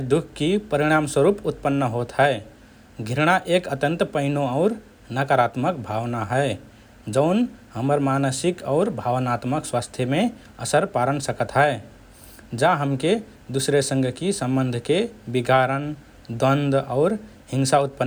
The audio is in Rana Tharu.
दुःखकि परिणामस्वरुप उत्पन्न होत हए । घृणा एक अत्यन्त पैनो और नकारात्मक भावना हए जौन हमर मानसिक और भावनात्मक स्वास्थ्यके असर पारन सकत हए । जा हमके दुसरेसँगकि सम्बन्धके बिगारन, द्वन्द और हिंसा उत्पन्न